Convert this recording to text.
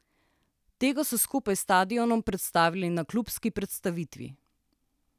Tega so skupaj s stadionom predstavili na klubski predstavitvi.